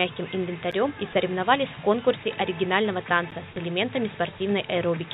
мягким инвентарем и соревновались в конкурсе оригинального танца с элементами спортивной аэробики.